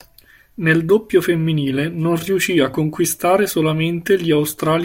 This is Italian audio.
Nel doppio femminile non riuscì a conquistare solamente gli Australian